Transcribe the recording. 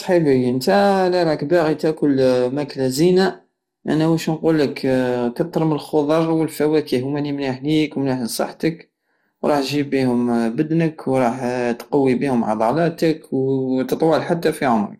صحيبي نتا لي راك باغي تاكل ماكلة زينة انا واش نقل كتر من الخضر والفواكه هوما لي ملاح ليك وملاح لصحتك ورح جيب بيهم بدنك وراح تقوي بيهم عضلاتك وتطول حتى في عمرك